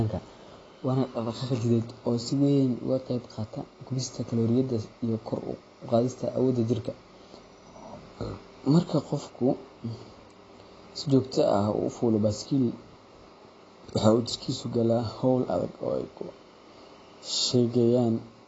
waana dhaqdhaqaaq jidheed oo si weyn uga qayb qaata gubista kalooriyada iyo kor u qaadista awoodda jirka. Marka qofku si joogto ah u fuulo baskil, waxa uu jirkiisu galaa hawl adag oo ay ku shaqeeyaan